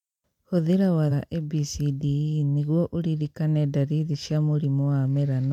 Hũthĩra watho wa ABCDE nĩguo ũrĩrĩkane darĩrĩ cia mũrimũ wa melanoma